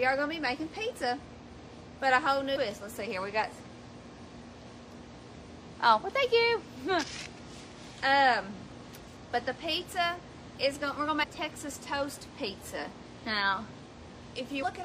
are going to be making pizza, but a whole new twist. Let's see here. We got Oh, well, thank you. um, but the pizza is going, we're gonna make Texas toast pizza. Now, if you look it